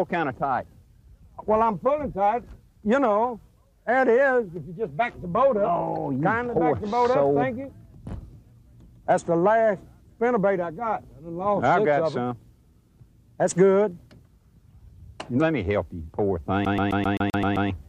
kind of tight. Well, I'm pulling tight. You know, that is. it is. If you just back the boat up. Oh, you Kind of back the boat soul. up, thank you. That's the last spinnerbait I got. I have I got some. That's good. Let me help you, poor thing.